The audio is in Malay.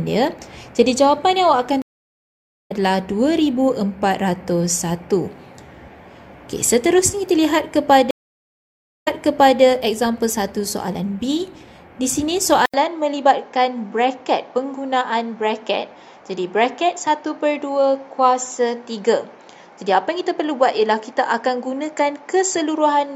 dia. Jadi, jawapan yang awak akan adalah 2401. 2401. Okey, seterusnya kita lihat kepada example satu soalan B. Di sini soalan melibatkan bracket, penggunaan bracket. Jadi bracket 1 per 2 kuasa 3. Jadi apa yang kita perlu buat ialah kita akan gunakan keseluruhan